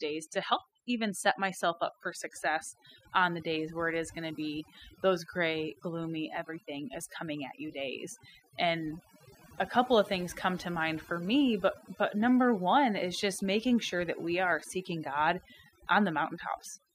days to help even set myself up for success on the days where it is going to be those gray, gloomy, everything is coming at you days. And a couple of things come to mind for me but but number one is just making sure that we are seeking god on the mountaintops